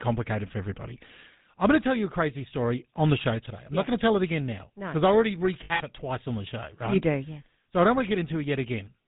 complicated for everybody. I'm going to tell you a crazy story on the show today. I'm yes. not going to tell it again now because no. I already recap it twice on the show, right? You do, yes. So I don't want to get into it yet again.